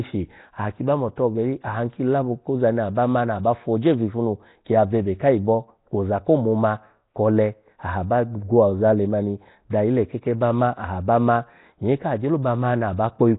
aha kiba moto, beri ahan ki labo kozani aha ba mani, na ba foje bwi ipu nu kiya bwebe ka ayibo kwo oza ko mona kole, aha bo gwoza lmani da ayileke ba ma aha ba ma, nyee ka gyelo ba ma ni aba kpo